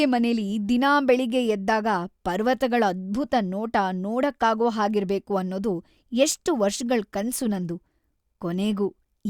ಮನೇಲಿ ದಿನಾ ಬೆಳಿಗ್ಗೆ ಎದ್ದಾಗ ಪರ್ವತಗಳ್ ಅದ್ಭುತ ನೋಟ ನೋಡಕ್ಕಾಗೋ ಹಾಗಿರ್ಬೇಕು ಅನ್ನೋದು ಎಷ್ಟ್‌ ವರ್ಷಗಳ್‌ ಕನ್ಸು ನಂದು, ಕೊನೆಗೂ